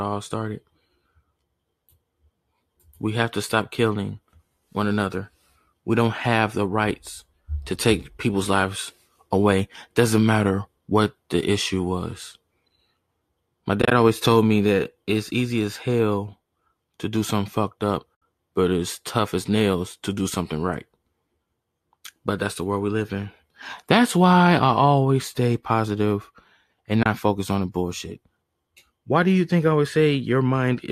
all started. We have to stop killing one another. We don't have the rights to take people's lives away. Doesn't matter what the issue was. My dad always told me that it's easy as hell to do something fucked up, but it's tough as nails to do something right. But that's the world we live in. That's why I always stay positive and not focus on the bullshit. Why do you think I would say your mind